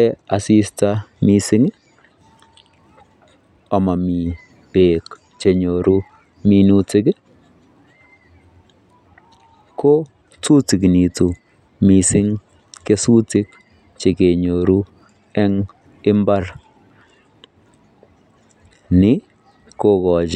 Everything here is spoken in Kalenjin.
asisita mising omomii beek chenyoru minutik iih ko tutuginitun mising kesutik chekenyoru en imbaar, ni kogochin